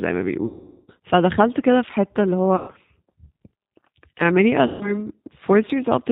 زي ما بيقولوا فدخلت كده في حته اللي هو اعملي الارم force yourself